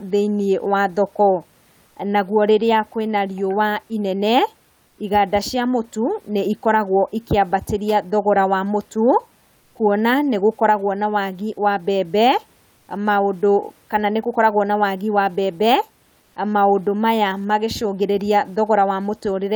thĩinĩ wa thoko. Naguo rĩrĩa kwĩna riũwa inene iganda cia mũtu nĩikoragwo ikĩambatĩria thogora wa mũtu kuona nĩgũkoragwo na wagi wa mbembe maũndũ maya magĩcũngĩrĩria thogora wa mũtũrĩre